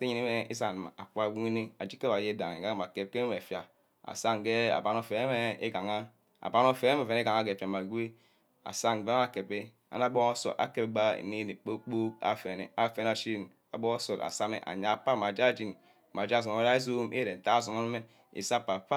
yeneh isan-meh akeh guhuni aje kuba oyidaghi aguma akep ke enwe efia asange ouen affia enwe igaha ouen efia asange ouen affia enwe igaha ouen efia weh igaha geh afiameh agoi asang nga abeh akebi anor borno-ngor akebi gba inep-inep kpor- kpork afene, afene ashi ren aborno nsort asemeh ayea apayor jeni ah jeni mma jagah asama ja izome ere ntack asunor meh iseh apa payor